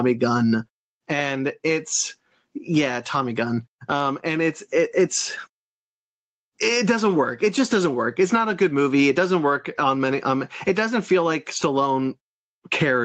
Gunn, and it's yeah Tommy Gunn. Um, and it's it, it's it doesn't work. It just doesn't work. It's not a good movie. It doesn't work on many. Um, it doesn't feel like Stallone cared